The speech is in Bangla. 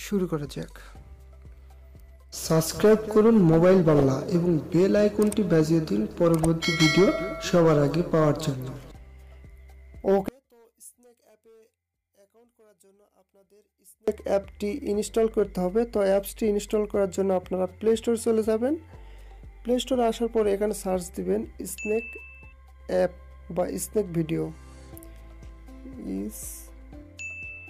শুরু করা যাক সাবস্ক্রাইব করুন মোবাইল বাংলা এবং বেল আইকনটি বাজিয়ে দিন পরবর্তী ভিডিও সবার আগে পাওয়ার জন্য ওকে তো স্ন্যাক অ্যাপে অ্যাকাউন্ট করার জন্য আপনাদের স্ন্যাক অ্যাপটি ইনস্টল করতে হবে তো অ্যাপসটি ইনস্টল করার জন্য আপনারা প্লে স্টোর চলে যাবেন প্লে স্টোরে আসার পর এখানে সার্চ দিবেন স্নেক অ্যাপ বা স্নেক ভিডিও ইস